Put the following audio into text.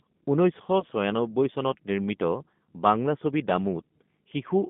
১৯৯৬ চনত নিৰ্মিত বাংলা ছবি দামু ত শিশু